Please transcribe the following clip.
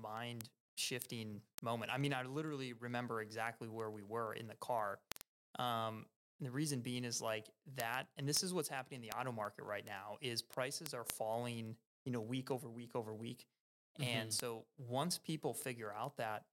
mind shifting moment. I mean, I literally remember exactly where we were in the car. Um, and the reason being is like that, and this is what's happening in the auto market right now is prices are falling, you know, week over week over week. Mm-hmm. And so once people figure out that,